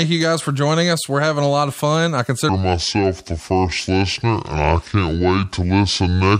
you guys for joining us. We're having a lot of fun. I consider myself the first listener, and I can't wait to listen next